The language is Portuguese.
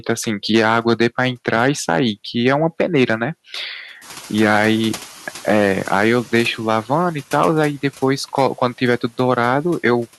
assim que a água dê para entrar e sair, que é uma peneira, né? E aí é, aí eu deixo lavando e tal, aí depois co- quando tiver tudo dourado, eu